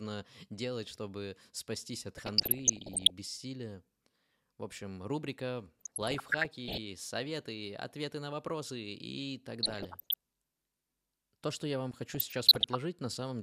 делать, чтобы спастись от хандры и бессилия. В общем, рубрика лайфхаки, советы, ответы на вопросы и так далее. То, что я вам хочу сейчас предложить, на самом